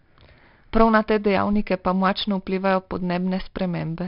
Prav na te dejavnike pa močno vplivajo podnebne spremembe.